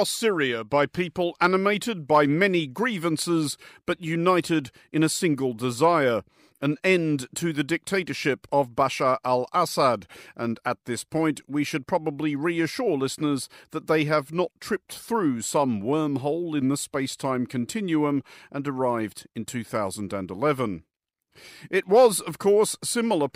Syria by people animated by many grievances but united in a single desire an end to the dictatorship of Bashar al Assad. And at this point, we should probably reassure listeners that they have not tripped through some wormhole in the space time continuum and arrived in 2011. It was, of course, similar